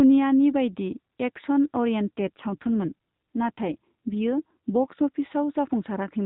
दुनियानि बाइदि action oriented सावथुनमोन, नाथाय बियो बक्स अफिसाव जाफुंसाराखैमोन।